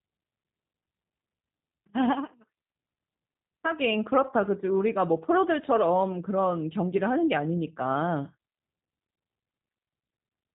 하긴 그렇다, 그치? 우리가 뭐 프로들처럼 그런 경기를 하는 게 아니니까.